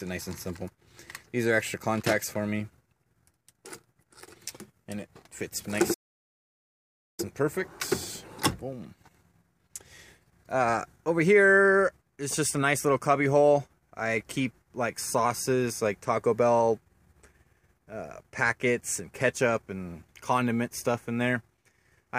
it nice and simple. These are extra contacts for me. And it fits nice and perfect. Boom. Uh, over here, it's just a nice little cubby hole. I keep like sauces, like Taco Bell uh, packets and ketchup and condiment stuff in there. I